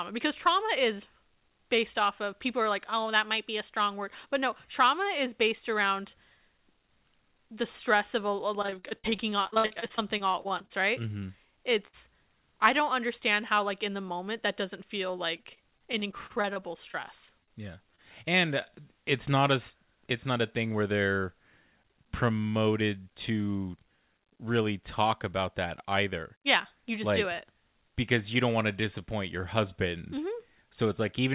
because trauma is based off of people are like, oh, that might be a strong word. But no, trauma is based around the stress of a, a like a taking on like something all at once, right? Mm-hmm. It's I don't understand how like in the moment that doesn't feel like an incredible stress. Yeah. And it's not a it's not a thing where they're promoted to really talk about that either. Yeah, you just like, do it because you don't want to disappoint your husband. Mm-hmm. So it's like even